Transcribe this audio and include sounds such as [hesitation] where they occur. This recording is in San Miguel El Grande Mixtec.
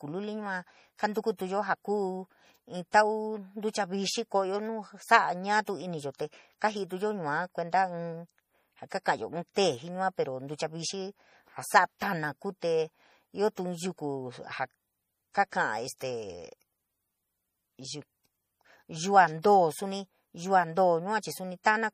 luli yua kantukuyo jaa kuu in lau nducha vixi koloyo ñuu soia ñoatu iniyo te kajitu yua kuenta ñin saka kolayo ñin te nducha vixií joa soia tana kuu te íoo ñin yuku jaa kako este [hesitation] yua ñtoo suni yua ñtoo suni tana